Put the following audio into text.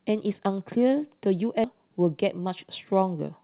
and it's unclear the U S will get much stronger